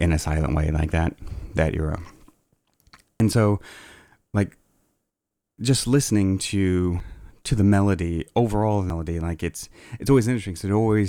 in a silent way like that that era. And so like just listening to to the melody overall the melody like it's it's always interesting because it always